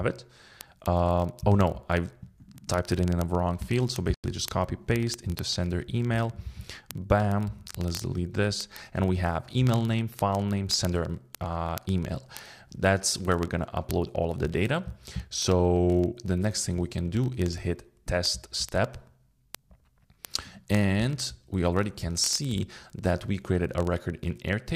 it. Um, oh no, I've typed it in in a wrong field. So basically just copy paste into sender email. Bam, let's delete this. And we have email name, file name, sender um, uh, email. That's where we're gonna upload all of the data. So the next thing we can do is hit test step and we already can see that we created a record in